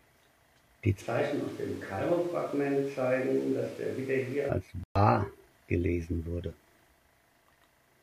Die Zeichen auf dem Kairo-Fragment zeigen, dass der Widder hier als „Ba“ gelesen wurde.